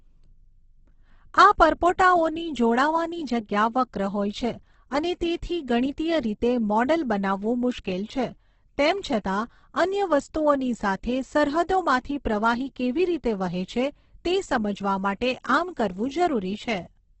આ પરપોટાઓની જોડાવાની જગ્યા વક્ર હોય છે, અને તેથી ગણિતીય રીતે મૉડલ બનાવવું મુશ્કેલ છે. તેમ છતાં, અન્ય વસ્તુઓની સાથે સરહદોમાંથી પ્રવાહી કેવી રીતે વહે છે તે સમજવા માટે આમ કરવું જરૂરી છે.